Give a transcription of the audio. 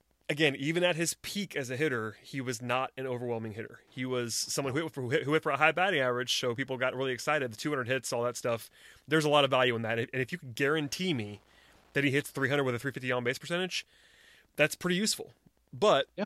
again, even at his peak as a hitter, he was not an overwhelming hitter. He was someone who hit for, who hit for a high batting average, so people got really excited. The 200 hits, all that stuff. There's a lot of value in that. And if you could guarantee me that he hits 300 with a 350 on base percentage, that's pretty useful. But yeah.